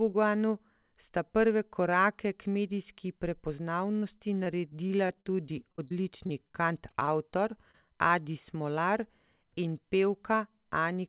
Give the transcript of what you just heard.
toboganu sta prve korake k medijski prepoznavnosti naredila tudi odlični kantavtor Adi Smolar in pevka Anika